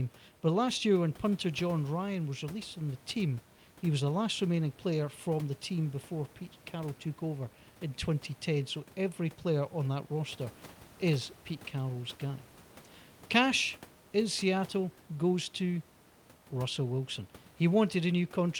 but last year when punter Jon Ryan was released from the team, he was the last remaining player from the team before Pete Carroll took over in 2010. So every player on that roster is Pete Carroll's guy. Cash in Seattle goes to Russell Wilson. He wanted a new contract,